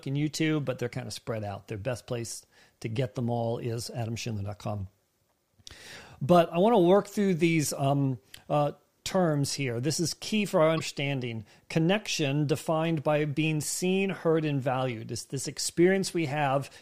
and YouTube, but they're kind of spread out. Their best place to get them all is adamschindler.com. But I want to work through these um, uh, terms here. This is key for our understanding. Connection defined by being seen, heard, and valued is this experience we have